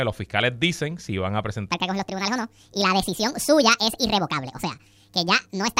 los fiscales dicen si van a presentar cargos en los tribunales o no y la decisión suya es irrevocable, o sea, que ya no está